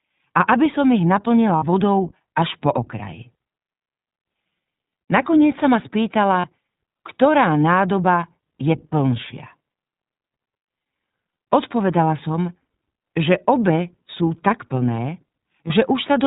a aby som ich naplnila vodou až po okraji. Nakoniec sa ma spýtala, ktorá nádoba je plnšia. Odpovedala som, že obe sú tak plné, že už sa do